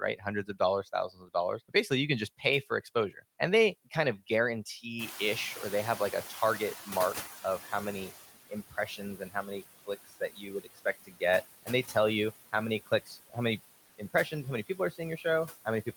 right? Hundreds of dollars, thousands of dollars. But basically, you can just pay for exposure. And they kind of guarantee ish, or they have like a target mark of how many impressions and how many clicks that you would expect to get. And they tell you how many clicks, how many impressions, how many people are seeing your show, how many people